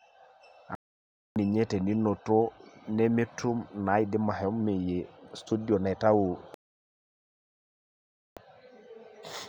ninye teninoto nemetum naidim ashomoyie studio naitayu